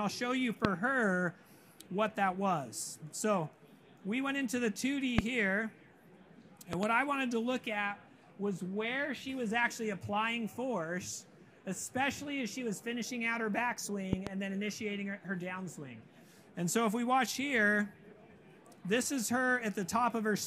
I'll show you for her what that was. So we went into the 2D here, and what I wanted to look at was where she was actually applying force, especially as she was finishing out her backswing and then initiating her, her downswing. And so if we watch here, this is her at the top of her